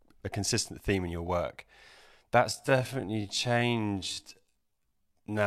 a consistent theme in your work that's definitely changed